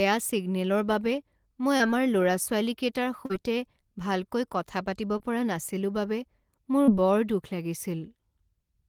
ছিগনেলৰ বাবে মই আমাৰ ল'ৰা ছোৱালীকেইটাৰ সৈতে ভালকৈ কথা পাতিব পৰা নাছিলো বাবে মোৰ বৰ দুখ লাগিছিল।